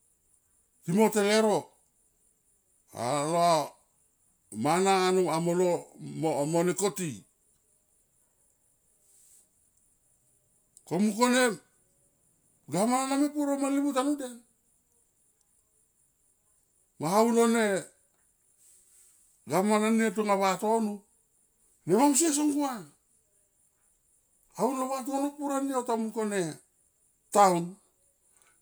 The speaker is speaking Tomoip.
Timo te e leuro alo mana anu amolo mo nekoti, ko mung kone gavman na mepur o ma livu tanu den mo au lo ne govman ani tonga vatono ne mamsie song gua aun lo vatono pur ani ota mung kone town